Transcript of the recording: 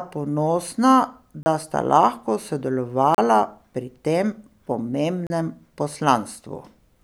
ponosna, da sta lahko sodelovala pri tem pomembnem poslanstvu.